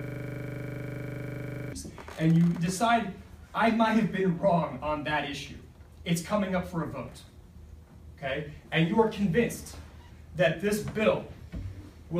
issues. And you decide, I might have been wrong on that issue. It's coming up for a vote. Okay? And you are convinced that this bill